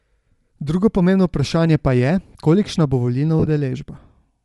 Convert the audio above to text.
Drugo pomembno vprašanje pa je, kolikšna bo volilna udeležba.